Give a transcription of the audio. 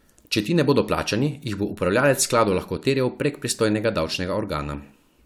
Če ti ne bodo plačani, jih bo upravljavec skladov lahko terjal prek pristojnega davčnega organa.